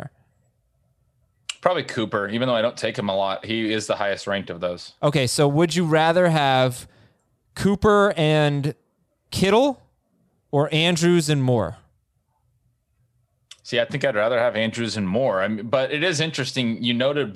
Probably Cooper, even though I don't take him a lot. He is the highest ranked of those. Okay, so would you rather have Cooper and Kittle or Andrews and Moore? See, I think I'd rather have Andrews and Moore. I mean, but it is interesting. You noted